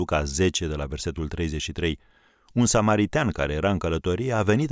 Luca 10, de la versetul 33, un samaritan care era în călătorie a venit